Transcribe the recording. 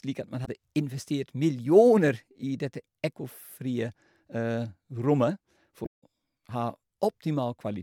Slik at man hadde investert millioner i dette ekkofrie rommet for ha optimal